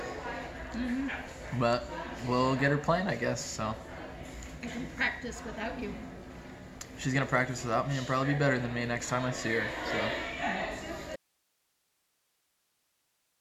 mm-hmm. but we'll get her playing, I guess. So. I can practice without you she's gonna practice without me and probably be better than me next time I see her. So